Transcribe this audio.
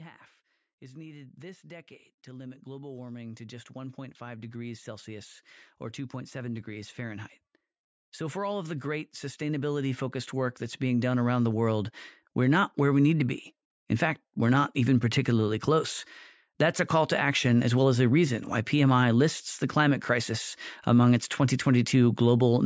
half, is needed this decade to limit global warming to just 1.5 degrees Celsius or 2.7 degrees Fahrenheit. So, for all of the great sustainability focused work that's being done around the world, we're not where we need to be. In fact, we're not even particularly close. That's a call to action as well as a reason why PMI lists the climate crisis among its 2022 global